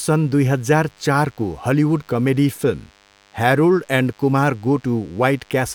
सन् दुई हजार चारको Hollywood comedy film Harold and Kumar go to white